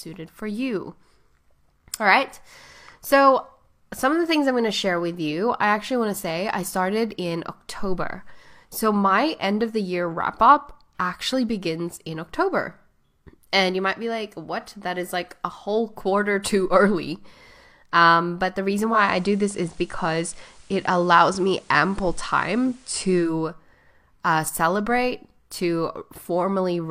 suited for you. All right. So, some of the things I'm going to share with you, I actually want to say I started in October. So, my end of the year wrap up actually begins in October. And you might be like, what? That is like a whole quarter too early. Um, but the reason why I do this is because it allows me ample time to uh, celebrate, to formally